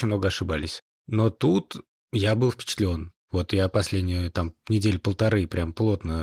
много ошибались. Но тут я был впечатлен. Вот я последние там недели-полторы прям плотно